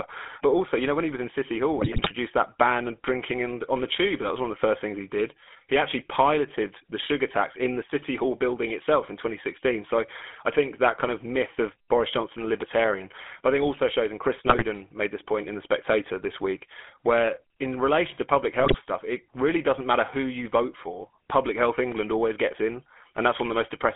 But also, you know, when he was in City Hall, he introduced that ban of drinking and on the tube. That was one of the first things he did. He actually piloted the sugar tax in the City Hall building itself in 2016. So I think that kind of myth of Boris Johnson libertarian, but I think also shows, and Chris Snowdon made this point in The Spectator this week, where in relation to public health stuff, it really doesn't matter who you vote for. Public Health England always gets in. And that's one of the most depressing